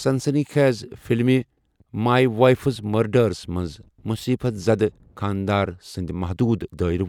سنسنی خیز فِلمہِ مای وایفز مٔرڈرَس منٛز مُصیٖبت زد خانٛدار سٕٗنٛدِ محدوُد دٲیرٕ